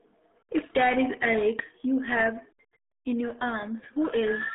If that is Erik you have in your arms, who is